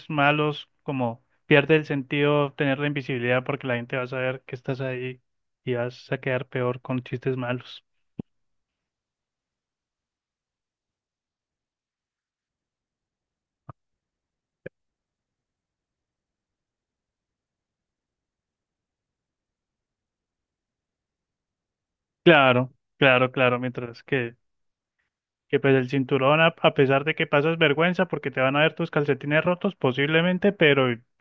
malos como pierde el sentido tener la invisibilidad porque la gente va a saber que estás ahí y vas a quedar peor con chistes malos. Claro, claro, claro, mientras que, que pues el cinturón, a, a pesar de que pasas vergüenza porque te van a ver tus calcetines rotos posiblemente, pero